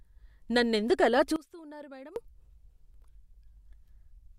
నన్నెందుకు అలా చూస్తూ ఉన్నారు మేడం?